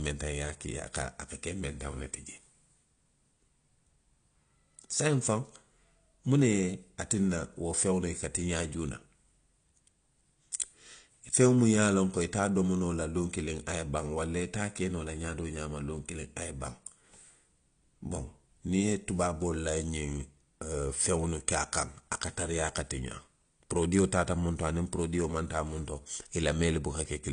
menteŋ yaa ki, a, a ka ke menteŋo le ti jee. Saayiŋ faŋ, muŋ ne ye a tinna wo feŋolu, i ka tiaa juuna? Feŋ muŋ ye a loŋ. Ko i te a domo noo la luw kiliŋ a ye baŋ. walla ite a ke noo la ňaa doo ňaama luŋ kiliŋ a ye baŋ. Boŋ niŋ i ye tubaaboolu la ňiŋ ooo feŋlu ke a kaŋ, a ka tariyaa ka tiňaa. Poroodio taata muŋ to aniŋ poroodio maŋ taa muŋ to, i la meelu buka ke